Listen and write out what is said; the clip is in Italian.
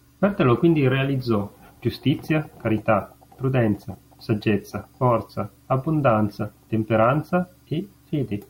Berthelot quindi realizzò "Giustizia", "Carità", "Prudenza", "Saggezza", "Forza", "Abbondanza", "Temperanza" e "Fede".